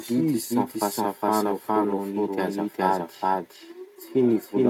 Tohizo ity safasafa noforony ity azafady: "Tsy